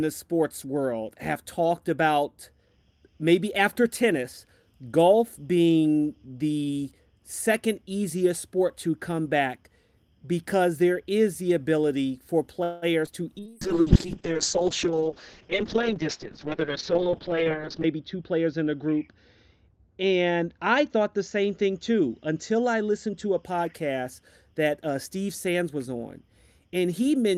the sports world have talked about maybe after tennis, golf being the second easiest sport to come back because there is the ability for players to easily keep their social and playing distance, whether they're solo players, maybe two players in a group. And I thought the same thing too until I listened to a podcast that uh, Steve Sands was on. And he